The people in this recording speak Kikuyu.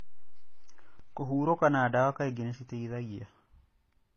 Kũhurũka na dawa kaingĩ nĩ citeithagia